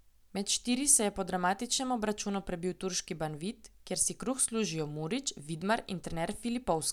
Med štiri se je po dramatičnem obračunu prebil turški Banvit, kjer si kruh služijo Murić, Vidmar in trener Filipovski.